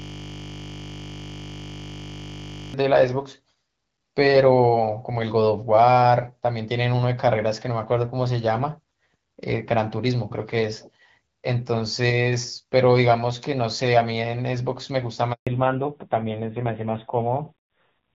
escuchado de la Xbox, pero como el God of War, también tienen uno de carreras que no me acuerdo cómo se llama. eh, Gran Turismo, creo que es. Entonces, pero digamos que no sé, a mí en Xbox me gusta más el mando, p- también se me hace más cómodo,